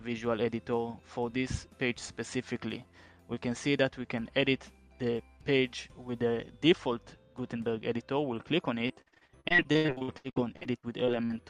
visual editor for this page specifically. We can see that we can edit the page with the default Gutenberg editor, we'll click on it, and then we'll click on edit with Elementor